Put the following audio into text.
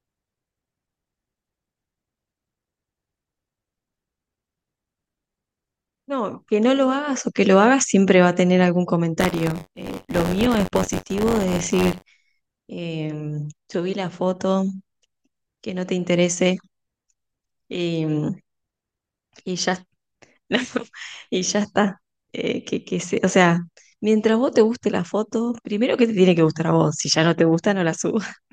No, que no lo hagas o que lo hagas siempre va a tener algún comentario. Eh, lo mío es positivo de decir, eh, subí la foto, que no te interese y, y ya, y ya está. Eh, que, que se- o sea, mientras vos te guste la foto, primero que te tiene que gustar a vos. Si ya no te gusta, no la subas.